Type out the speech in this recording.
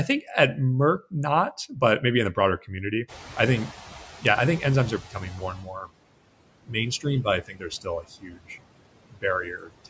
think at Merck, not, but maybe in the broader community. I think, yeah, I think enzymes are becoming more and more mainstream, but I think there's still a huge barrier